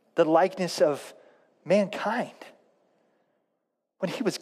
the likeness of mankind when he was